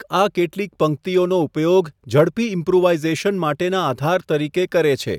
આ કેટલીક પંક્તિઓનો ઉપયોગ ઝડપી ઇમ્પ્રૂવાઇઝેશન માટેના આધાર તરીકે કરે છે.